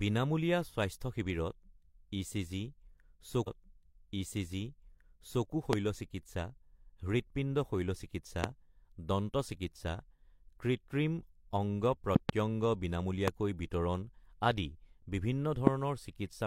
বিনামূলীয়া স্বাস্থ্য শিবিৰত ইচিজি, চকু শল্যচিকিৎসা, হৃৎপিণ্ড শল্যচিকিৎসা, দন্তচিকিৎসা, কৃত্ৰিম অঙ্গ-প্ৰত্যঙ্গ বিনামূলীয়াকৈ বিতৰণ আদি বিভিন্ন ধৰণৰ চিকিৎসা